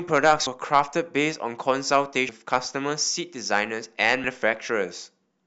products were crafted based on consultations with customers seat designers and manufacturers